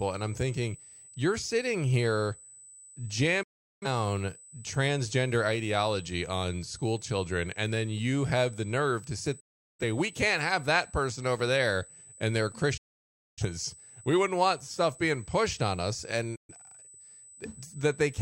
and I'm thinking you're sitting here jamming down transgender ideology on school children and then you have the nerve to sit say we can't have that person over there and their christian ideas we wouldn't want stuff being pushed on us and that they